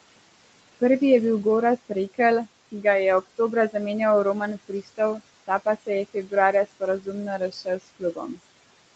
Prvi je bil Gorazd Rekelj, ki ga je oktobra zamenjal Roman Pristov, ta pa se je februarja sporazumno razšel s klubom.